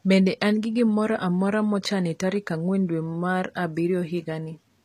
bende an gi gimoro amoro mochan e tarik angwen dwe mar abirio higa ni